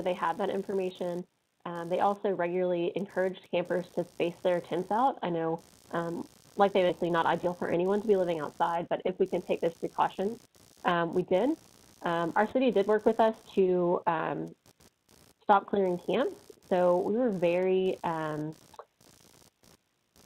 they have that information. they also regularly encouraged campers to space their tents out. I know like they obviously not ideal for anyone to be living outside, but if we can take those precautions, um, we did. Um, our city did work with us to um, stop clearing camps, so we were very um,